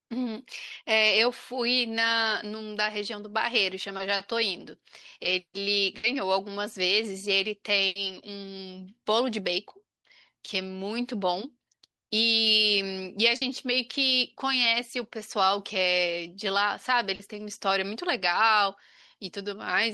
Uhum. É, eu fui na, num da região do Barreiro, chama Já Tô Indo. Ele ganhou algumas vezes e ele tem um bolo de bacon, que é muito bom. E, e a gente meio que conhece o pessoal que é de lá, sabe? Eles têm uma história muito legal e tudo mais.